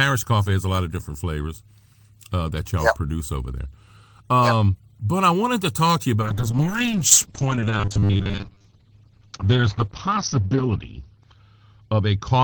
Parish coffee has a lot of different flavors uh, that y'all yep. produce over there. Um, yep. But I wanted to talk to you about because Maureen pointed out to me that there's the possibility of a coffee